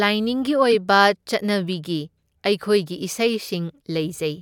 ꯂꯥꯏꯅꯤꯡꯒꯤ ꯑꯣꯏꯕ ꯆꯠꯅꯕꯤꯒꯤ ꯑꯩꯈꯣꯏꯒꯤ ꯏꯁꯩꯁꯤꯡ ꯂꯩꯖꯩ꯫